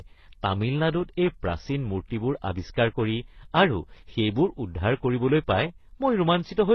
তামিলনাডুত এই প্ৰাচীন মূৰ্তিবোৰ আৱিষ্কাৰ কৰি আৰু সেইবোৰ উদ্ধাৰ কৰিবলৈ পাই মই ৰোমাঞ্চিত